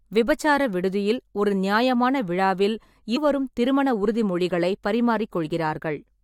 விபச்சார விடுதியில் ஒரு நியாயமான விழாவில் இருவரும் திருமண உறுதிமொழிகளை பரிமாறிக் கொள்கிறார்கள்.